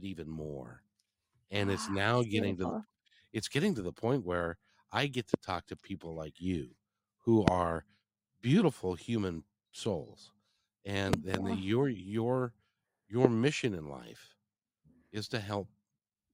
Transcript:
even more and it's ah, now getting beautiful. to the, it's getting to the point where I get to talk to people like you who are beautiful human souls and and the, your your your mission in life is to help